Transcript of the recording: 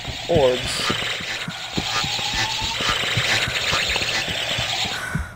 orbs.